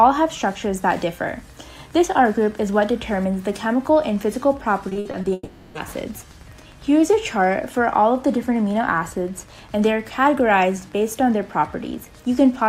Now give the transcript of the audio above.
all have structures that differ. This R group is what determines the chemical and physical properties of the acids. Here is a chart for all of the different amino acids and they are categorized based on their properties. You can pause